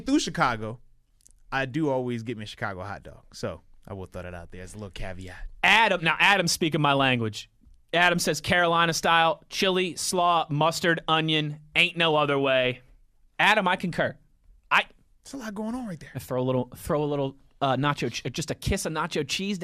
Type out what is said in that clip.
through Chicago, I do always get me a Chicago hot dog. So I will throw that out there as a little caveat. Adam, now Adam speaking my language. Adam says Carolina style, chili, slaw, mustard, onion, ain't no other way. Adam, I concur. I. It's a lot going on right there. I throw a little, throw a little uh, nacho, just a kiss of nacho cheese